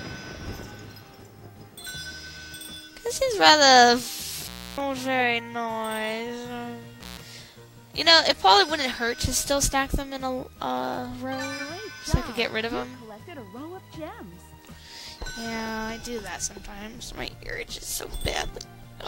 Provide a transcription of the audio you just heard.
This is rather not very nice. You know, it probably wouldn't hurt to still stack them in a uh, row, so I could get rid of them. Yeah, I do that sometimes. My ear itches so badly.